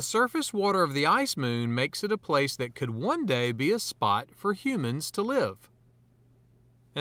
surface water of the ice moon makes it a place that could one day be a spot for humans to live. And